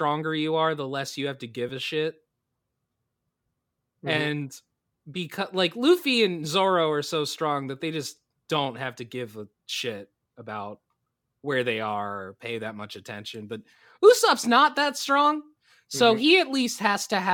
stronger you are, the less you have to give a shit. Mm-hmm. And because like Luffy and Zoro are so strong that they just don't have to give a shit about where they are or pay that much attention. But Usopp's not that strong, so mm-hmm. he at least has to have